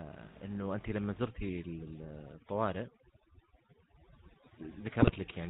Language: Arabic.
انه انت لما زرتي الطوارئ ذكرت لك